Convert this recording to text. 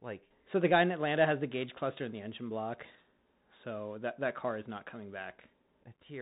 Like so, the guy in Atlanta has the gauge cluster in the engine block. So that that car is not coming back. A tear